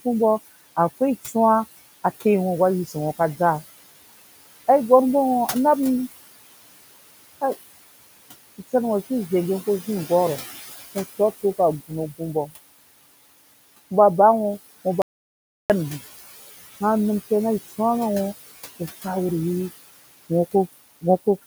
gu mbɔ akwai itsuwa a tesngɔ nggu ayisngɔ ka dzaa ai gɔr mbɔ ngɔ a napmum kai itsɛrh ngɔ si zei ngge ngɔ ku zi gɔha ngɔ tsu atoo ka gu nu gu mbɔ ba bangɔ ngo ba fennum nga num kei nga itsuwa nga ngɔ utsa wurhwii ngo ku